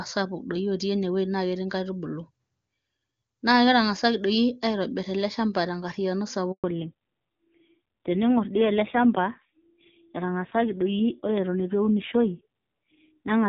sapuk doi otii naa ketii nkaitubulu, naa ketang'asaki doi aitobir ele shamba tenkariano sapuk oleng, tening'or doi ele shamba, etang'asaki doi ore eton eitu eunishoi neng'as